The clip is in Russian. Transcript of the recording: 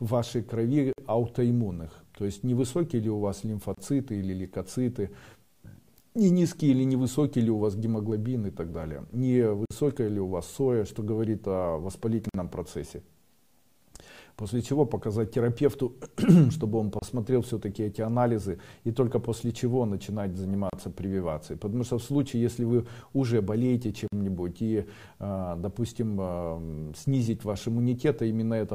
в вашей крови аутоиммунных. То есть невысокие ли у вас лимфоциты или лейкоциты, не низкие или невысокие ли у вас гемоглобин и так далее, не высокая ли у вас соя, что говорит о воспалительном процессе. После чего показать терапевту, чтобы он посмотрел все-таки эти анализы, и только после чего начинать заниматься прививацией. Потому что в случае, если вы уже болеете чем-нибудь и, а, допустим, а, снизить ваш иммунитет, а именно это